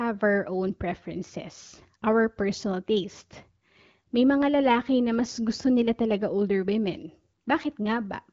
have our own preferences, our personal taste. May mga lalaki na mas gusto nila talaga older women. Bakit nga ba?